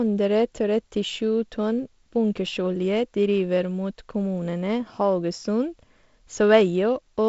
337 tonn bunkersolje driver mot kommunene Haugesund, Sveio